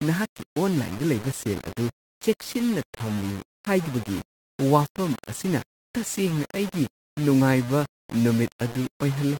ꯅꯍꯥꯛꯀꯤ ꯑꯣꯟꯂꯥꯏꯟꯗ ꯂꯩꯕ ꯁꯦꯜ ꯑꯗꯨ ꯆꯦꯛꯁꯤꯟꯅ ꯊꯝꯂꯤ ꯍꯥꯏꯕꯒꯤ ꯋꯥꯐꯝ ꯑꯁꯤꯅ ꯇꯁꯦꯡꯅ ꯑꯩꯒꯤ ꯅꯨꯡꯉꯥꯏꯕ ꯅꯨꯃꯤꯠ ꯑꯗꯨ ꯑꯣꯏꯍꯜꯂꯦ꯫ (ꯃꯔꯨꯞ ꯲)